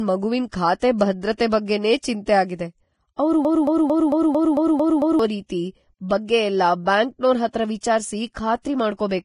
ಮಗುವಿನ್ ಖಾತೆ ಭದ್ರತೆ ಬಗ್ಗೆನೇ ಚಿಂತೆ ಆಗಿದೆ, ಅವ್ರು ರೀತಿ ಬಗ್ಗೆಯೆಲ್ಲ ಬ್ಯಾಂಕ್ನೋರ್‌ ಹತ್ರ ವಿಚಾರ್ಸಿ ಖಾತ್ರಿ ಮಾಡ್ಕೊಬೇಕು.